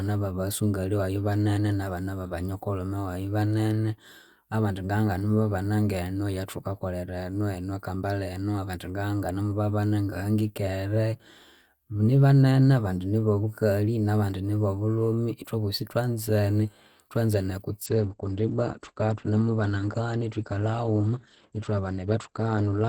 Abana babasungali wayi banene nabana babanyokolhome wayi banene abandi nganganimubabana ngenu eyathukakolherenu enu ekampala enu abandi nga nganemubabana ngahangikere. Nibanene abandi nibobukalhi nabandi nibobulhumi. Ithwabosi thwanzene, thwanzene kutsibu kundi ibwa thukathunemubanangana, ithwikalha haghuma, ithwabana ebya thukahanulaku.